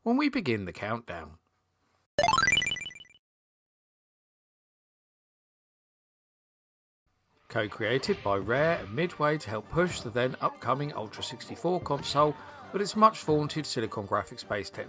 when we begin the countdown. Co-created by Rare and Midway to help push the then upcoming Ultra 64 console with its much vaunted silicon graphics-based